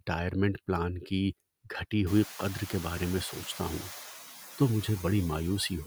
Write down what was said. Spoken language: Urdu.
ریٹائرمنٹ پلان کی گھٹی ہوئی قدر کے بارے میں سوچتا ہوں تو مجھے بڑی مایوسی